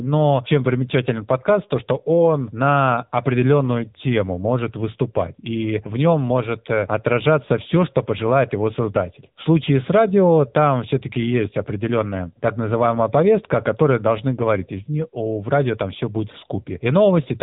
но чем примечателен подкаст, то что он на определенную тему может выступать, и в нем может э, отражаться все, что пожелает его создатель. В случае с радио там все-таки есть определенная так называемая повестка, о которой должны говорить. И в радио там все будет в скупе. И новости и